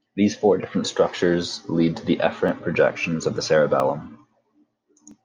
These four different structures lead to the efferent projections of the cerebellum.